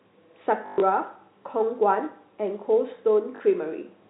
Sakura Khong Guan and Cold Stone Creamery